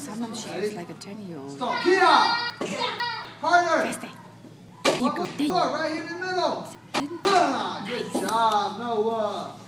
Sometimes she is like a 10 year old. Stop! Kia! Harder! There you One go. More, right here in the middle. Ah, nice. Good job, Noah.